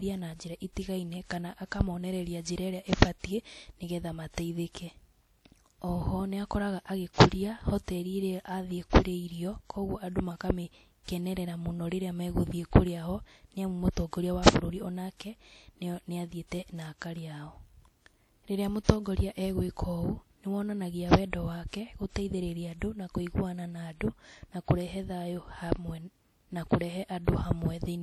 na njĩra itigaine kana akamonereria njĩra ĩrĩa ĩbatie, nĩgetha mateithĩke. Oho nĩakoraga agĩkũria hoteri ĩrĩa athiĩ kũrĩa irio, koguo andũ makamĩkenerera mũno rĩrĩa megũthiĩ kũrĩa ho nĩ amu mũtongoria wa bũrũri onake, nĩ athiĩte na akarĩa ho. Rĩrĩa mũtongoria agwĩka ũũ, nĩ wonanagia wendo wake gũteithĩrĩria andũ, na kũiguana na andũ, na kũrehe thayũ hamwe na kũrehe andũ hamwe thĩiniĩ